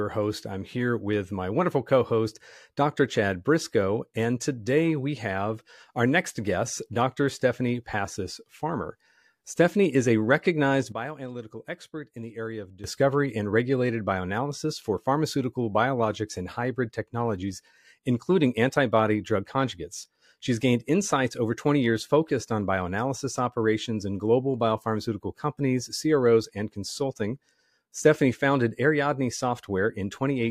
host. I'm here with my wonderful co host, Dr. Chad Briscoe. And today we have our next guest, Dr. Stephanie Pasas Farmer. Stephanie is a recognized bioanalytical expert in the area of discovery and regulated bioanalysis for pharmaceutical, biologics, and hybrid technologies, including antibody drug conjugates. She's gained insights over 20 years focused on bioanalysis operations in global biopharmaceutical companies, CROs, and consulting. Stephanie founded Ariadne Software in